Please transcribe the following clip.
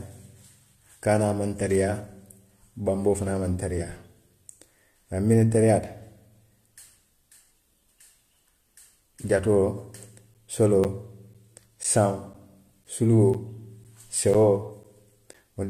kaanaa maŋ tariyaa, banboo fanaa maŋ tariyaa, minnu tariyaata, jatoo, soloo, saŋo, suluo, sewoo wolu